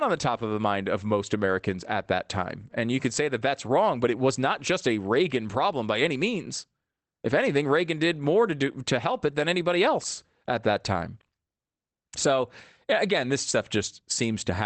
on the top of the mind of most Americans at that time. And you could say that that's wrong, but it was not just a Reagan problem by any means. If anything, Reagan did more to, do, to help it than anybody else at that time. So, again, this stuff just seems to